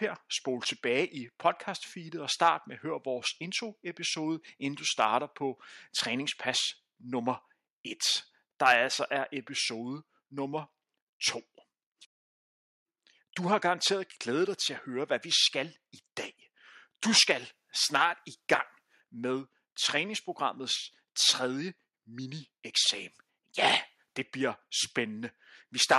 her, spol tilbage i podcast feedet og start med at høre vores intro-episode, inden du starter på træningspas nummer 1, der altså er episode nummer 2. Du har garanteret glædet dig til at høre, hvad vi skal i dag. Du skal snart i gang med træningsprogrammets tredje mini-eksamen. Ja, yeah! det bliver spændende. Vi